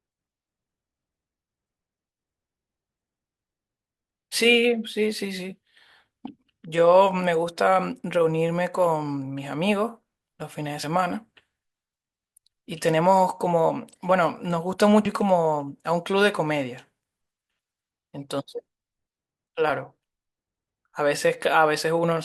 sí, sí, sí, sí. Yo me gusta reunirme con mis amigos los fines de semana y tenemos como, bueno, nos gusta mucho ir como a un club de comedia. Entonces, claro, a veces, a veces uno